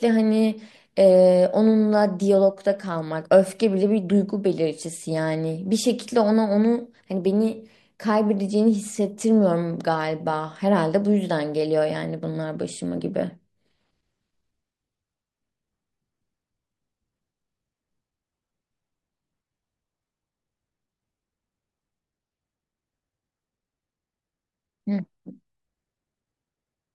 hani ee, onunla diyalogda kalmak. Öfke bile bir duygu belirticisi yani. Bir şekilde ona onu hani beni kaybedeceğini hissettirmiyorum galiba. Herhalde bu yüzden geliyor yani bunlar başıma gibi. Hı.